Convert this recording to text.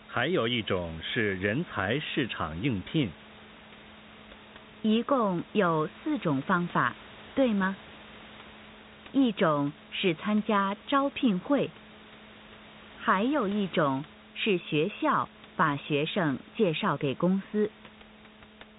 还有一种是人才市场应聘，一共有四种方法，对吗？一种是参加招聘会，还有一种是学校把学生介绍给公司。